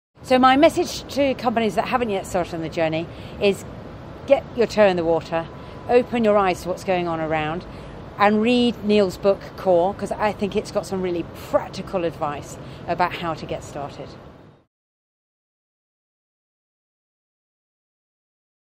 So my message to companies that haven't yet started on the journey is get your toe in the water, open your eyes to what's going on around, and read Neil's book Core because I think it's got some really practical advice about how to get started.